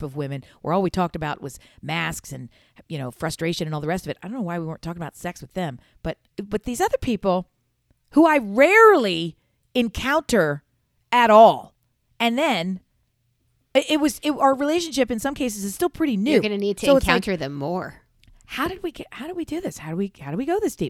of women, where all we talked about was masks and you know frustration and all the rest of it. I don't know why we weren't talking about sex with them, but but these other people, who I rarely encounter at all, and then it, it was it, our relationship in some cases is still pretty new. You're going to need to so encounter like, them more. How did we get? How do we do this? How do we? How do we go this deep?